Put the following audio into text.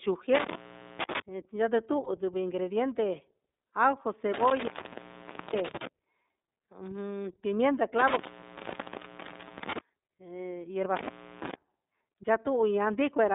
sugueh ye nde tu ingrediente ajo pimienta clavo hierba ya tuu na ndico ra